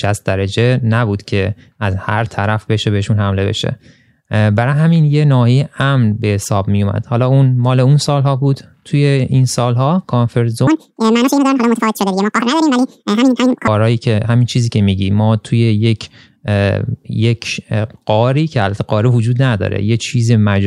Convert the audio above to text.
درجه نبود که از هر طرف بشه بهشون حمله بشه برای همین یه ناحیه امن به حساب میومد حالا اون مال اون سالها بود توی این سالها کانفرزون زون معناش یه مدار حالا متفاوت شده دیگه ما قهر نداریم ولی همین همین کارهایی که همین چیزی که میگی ما توی یک یک قاری که البته قاره وجود نداره یه چیز